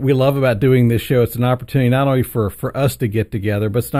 we love about doing this show, it's an opportunity not only for, for us to get together, but it's an